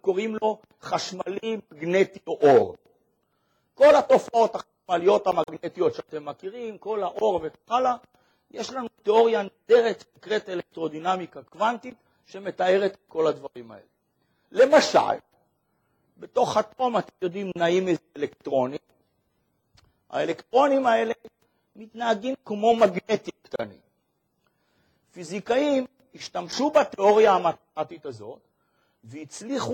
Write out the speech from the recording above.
קוראים לו חשמלי, מגנטי או אור. כל התופעות החשמליות המגנטיות שאתם מכירים, כל האור וכך הלאה, יש לנו תיאוריה נהדרת שנקראת אלקטרודינמיקה קוונטית, שמתארת כל הדברים האלה. למשל, בתוך אטום, אתם יודעים, נעים איזה אלקטרונים. האלקטרונים האלה מתנהגים כמו מגנטים קטנים. פיזיקאים השתמשו בתיאוריה המתמטית הזאת והצליחו